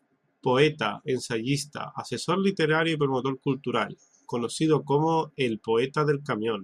Poeta, ensayista, asesor literario y promotor cultural, conocido como "el Poeta del Camión".